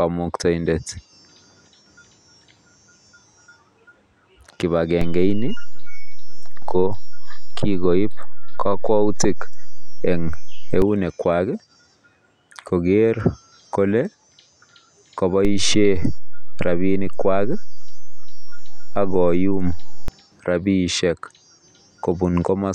kamuktaendet kibagenge ini ko kikoib kakwautik en eunek Kwak Koger Kole kobaishen rabinik Kwak akoyum rabishek kobun